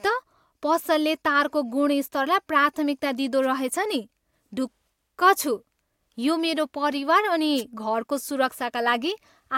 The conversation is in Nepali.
त पसलले तारको गुणस्तरलाई प्राथमिकता दिँदो रहेछ नि। ढुक्क छु। यो मेरो परिवार अनि घरको सुरक्षाका लागि